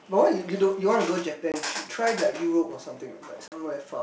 but why you you don't you want to go Japan trip try like Europe or something like like somewhere far